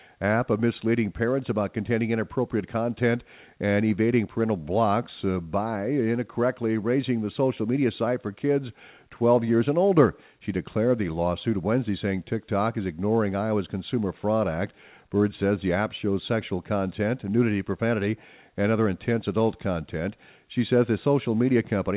app of misleading parents about containing inappropriate content and evading parental blocks uh, by incorrectly raising the social media site for kids 12 years and older. She declared the lawsuit Wednesday, saying TikTok is ignoring Iowa's Consumer Fraud Act. Bird says the app shows sexual content, nudity, profanity, and other intense adult content. She says the social media company